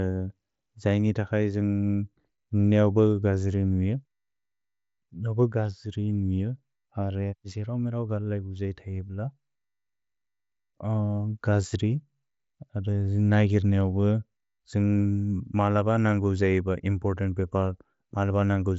जैनि तखै जन्ग्नि अव्ब गज्रि नुइअ। अर जेरओ मेरओ गर्लै गुजै थयेप्ल। गज्रि, नगिर्ने अव्ब जन्ग् मलब नन्गु जयेब, इम्पोर्तन्त् पेपल् मलब नन्गु